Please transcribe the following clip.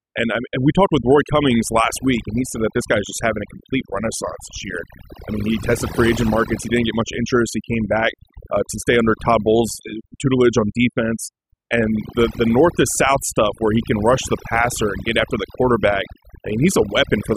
And I mean, we talked with Roy Cummings last week, and he said that this guy's just having a complete renaissance this year. I mean, he tested free agent markets. He didn't get much interest. He came back uh, to stay under Todd Bowles' uh, tutelage on defense. And the, the north to south stuff where he can rush the passer and get after the quarterback – I mean, he's a weapon for